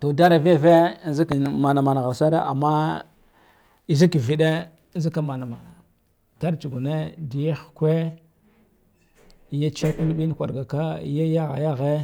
Toh a dara vevah zik mana mana ghansara ama zik viɗe zik amana mano galtsuguna huke, ya chikulbe kwurgaka ya yagh ya yagh